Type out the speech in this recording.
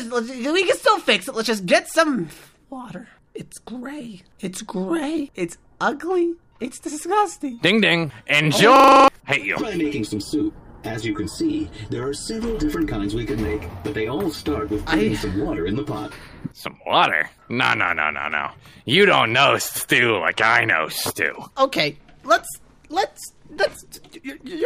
let's just, we can still fix it. Let's just get some water. It's gray. It's gray. It's ugly. It's disgusting. Ding ding. Enjoy. Oh, Hate you. Try making some soup. As you can see, there are several different kinds we could make, but they all start with putting I... some water in the pot. Some water? No, no, no, no, no. You don't know stew like I know stew. Okay, let's let's let's. You're